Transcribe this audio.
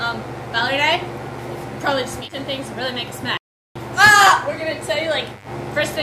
um, Valorie and I, probably just me. 10 things that really make us mad. Ah! We're gonna tell you, like, first thing